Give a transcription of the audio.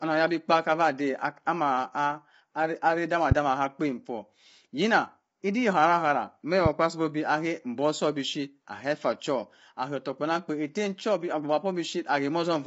Ana yabi kpat kah bah ade ama are dama dama akpen poh yenah idik ohara hara meho akwa osowobi ahe mbok soh boi shep ahe effah cho ahe otokk kpenang kpen etem cho bi ahuwa chobi shep agameh otom